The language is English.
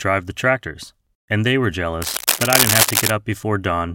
drive the tractors, and they were jealous that I didn't have to get up before dawn